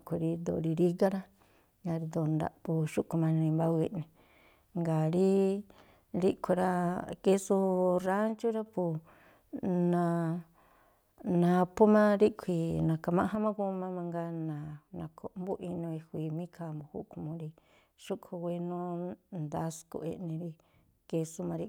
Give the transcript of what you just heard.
a̱ꞌkhui̱ ríndo̱o rí rígá. Jngáa̱ ríndo̱o nda̱a̱ꞌ po xúꞌkhui̱ má jnii mbáwii eꞌni. Jngáa̱ rí ríꞌkhui̱ rá, késú ránchú rá po na, naphú má ríꞌkhui̱, na̱kha̱máꞌ ján má guma mangaa, na̱ na̱khu̱ꞌmbúꞌ inuu e̱jui̱i má ikhaa mbu̱júúꞌ komo rí xúꞌkhui̱ wénú ndasko̱ꞌ eꞌni rí késú má